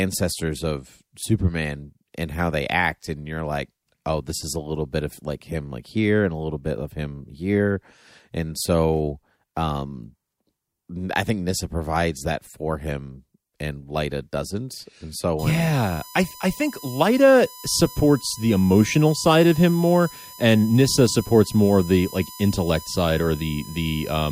ancestors of Superman and how they act and you're like, oh, this is a little bit of like him like here and a little bit of him here. And so um I think Nyssa provides that for him and Lyta doesn't. And so on. Yeah. I I think Lyta supports the emotional side of him more and Nyssa supports more the like intellect side or the the um